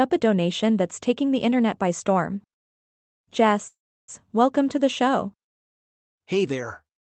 up a donation that's taking the internet by storm. Jess, welcome to the show. Hey there.